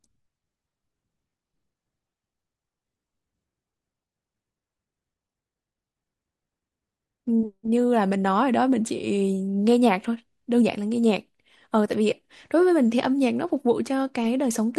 như là mình nói rồi đó mình chỉ nghe nhạc thôi đơn giản là nghe nhạc ờ tại vì đối với mình thì âm nhạc nó phục vụ cho cái đời sống